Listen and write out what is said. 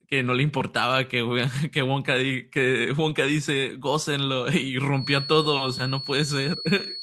que no le importaba que, Won- que Wonka, di- que Wonka dice, gócenlo, y rompía todo, o sea, no puede ser.